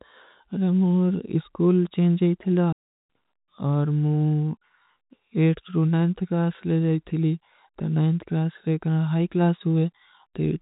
ସାଲ ମୁର school change ଜାଈ ଥିଲା ଔର ମୁର ତୁରୂ ଗ୍ଲାସ ଲେ ଜାଈ ଥିଲୀ, ତର ଗ୍ଲାସ ଵେ କଣା ହାଈ ଗ୍ଲାସ ହୁଏ ତର